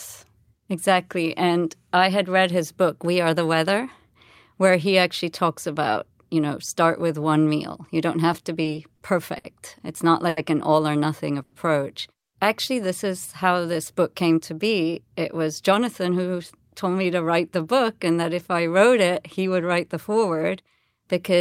Exactly. And I had read his book, We Are the Weather, where he actually talks about, you know, start with one meal. You don't have to be perfect, it's not like an all or nothing approach. Actually, this is how this book came to be. It was Jonathan who told me to write the book, and that if I wrote it, he would write the foreword because